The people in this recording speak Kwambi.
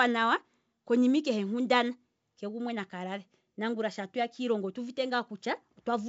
nawa, konima ike hee nkundana keshe gumwe nakalale, opo ngaa ngula sho tatu ya kiilonga otu wete kutya otwa